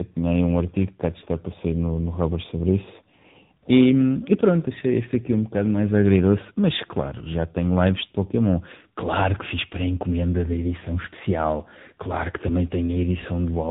tinha aí um artigo que há de estar para sair no, no Rubber sobre isso, e, e, pronto, achei este aqui um bocado mais agridoce, mas claro, já tenho lives de Pokémon. Claro que fiz pré-encomenda da edição especial. Claro que também tenho a edição dual